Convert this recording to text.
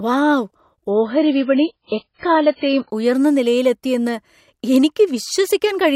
wow , ഓഹരി വിപണി എക്കാലത്തെയും ഉയർന്ന നിലയിലെത്തിയെന്ന് എനിക്ക് വിശ്വസിക്കാൻ